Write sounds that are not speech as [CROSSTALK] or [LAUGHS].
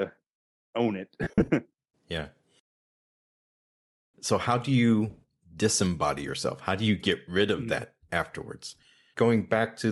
own it. [LAUGHS] yeah. So, how do you disembody yourself? How do you get rid of mm-hmm. that afterwards? Going back to